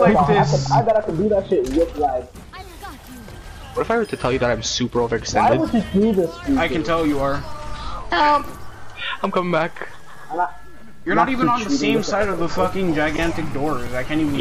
like this. I bet I could do that shit with like. What if I were to tell you that I'm super overextended? Why would you do this? Stupid? I can tell you are. Help! Um, I'm coming back. I'm not, You're not, not even on the same side of the fucking gigantic doors. I can't even.